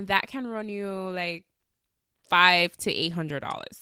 that can run you like five to eight hundred dollars